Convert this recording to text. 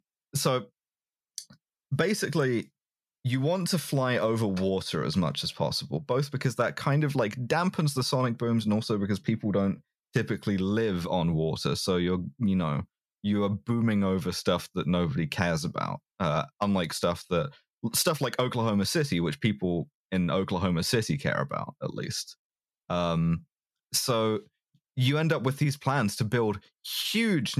so basically you want to fly over water as much as possible, both because that kind of like dampens the sonic booms and also because people don't typically live on water. So you're, you know, you are booming over stuff that nobody cares about. Uh, unlike stuff that, stuff like Oklahoma City, which people in Oklahoma City care about at least. Um, so you end up with these plans to build huge